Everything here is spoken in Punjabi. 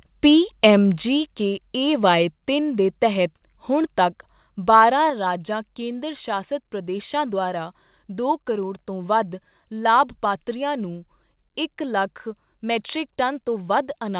ਪੀਐਮਜੀਕੇਏਵਾਈ ਤਿੰਨ ਦੇ ਤਹਿਤ ਹੁਣ ਤੱਕ ਬਾਰਾਂ ਰਾਜਾਂ ਕੇਂਦਰ ਸ਼ਾਸਤ ਪ੍ਰਦੇਸ਼ਾਂ ਦੁਆਰਾ ਦੋ ਕਰੋੜ ਤੋਂ ਵੱਧ ਲਾਭਪਾਤਰੀਆਂ ਨੂੰ ਇੱਕ ਲੱਖ ਮੀਟ੍ਰਿਕ ਟਨ ਤੋਂ ਵੱਧ